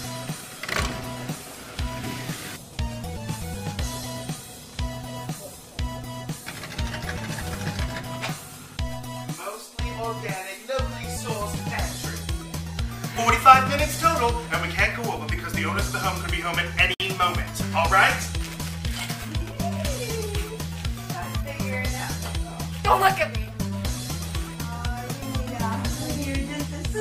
organic, locally sourced pantry. 45 minutes total, and we can't go over because the owners of the home could be home at any moment, alright? Don't look at me!